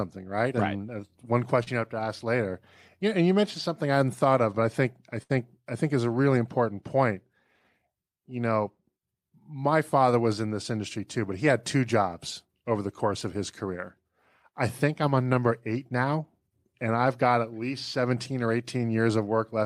something, right? And right. one question you have to ask later. Yeah, and you mentioned something I hadn't thought of, but I think I think I think is a really important point. You know, my father was in this industry too, but he had two jobs over the course of his career. I think I'm on number eight now, and I've got at least 17 or 18 years of work left